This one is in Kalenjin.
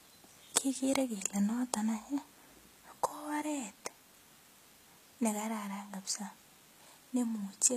Kikere kele noton any oret ne kararan kapsa si koit